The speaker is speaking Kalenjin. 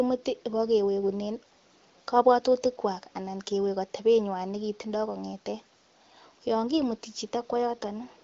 kimut ibokwegeunen kobwatutikwak anan kewek atebenywan nekitindo kong'eten yon kimuti chito kwo yoton